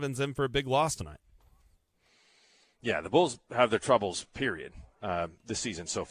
in for a big loss tonight. Yeah, the Bulls have their troubles. Period. Uh, this season so